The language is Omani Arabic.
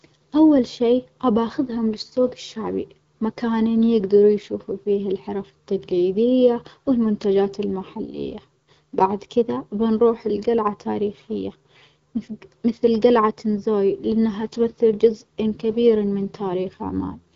أول شي أبا آخذهم للسوج الشعبي، مكان يجدروا يشوفوا فيه الحرف التجليدية والمنتجات المحلية، بعد كدة بنروح لجلعة تاريخية مثج مثل جلعة نزوي لأنها تمثل جزء كبير من تاريخ عمان،